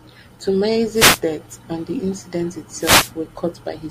Tumeizi's death and the incident itself were caught by his